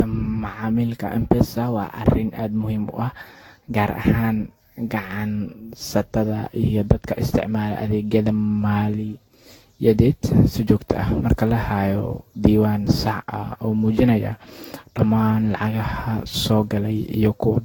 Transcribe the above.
macaamilka M-Pesa waa arrin aad muhiim u ah gaar ahaan ganacsatada iyo dadka isticmaala adeegyada maaliyadeed si joogto ah. Marka la hayo diiwaan sax ah oo muujinaya dhammaan lacagaha soo galay iyo kuwa